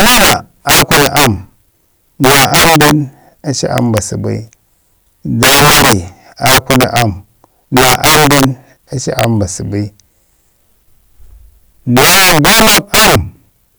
lamiina aa kunu am, naa am binaci aa mbasu bai. Daamare aa kunu am, naa am bin aci aa mbasu bai, naa gwamak am,